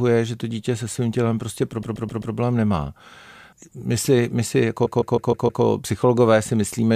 je, že to dítě se svým tělem prostě problém nemá. My si, my si jako psychologové si myslíme,